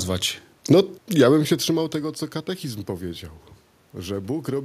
nazwać? No, ja bym się trzymał tego, co katechizm powiedział, że Bóg robi